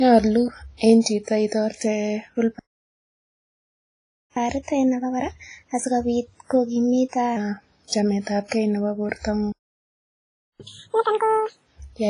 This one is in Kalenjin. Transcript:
nyolu en chito itorte olbarit en abokora asikobit kokimit chametabgee nebo bortong'ung niton ko